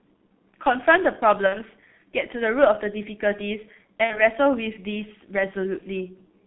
confront the problems get to the root of the difficulties and wrestle with these resolutely